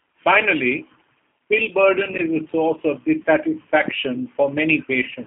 Finally, pill burden is a source of dissatisfaction for many patients.